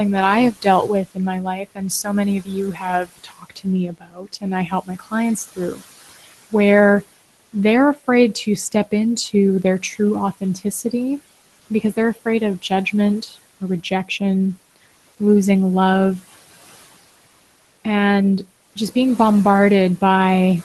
that I have dealt with in my life, and so many of you have talked to me about, and I help my clients through, where they're afraid to step into their true authenticity because they're afraid of judgment or rejection, losing love, and just being bombarded by